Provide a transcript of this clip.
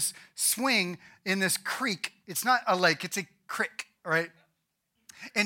this swing in this creek. It's not a lake, it's a creek right? And